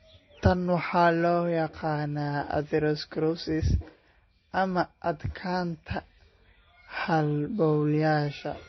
Tan waxaa loo yaqaannaa atherosclerosis, ama adkaanta halbowlayaasha.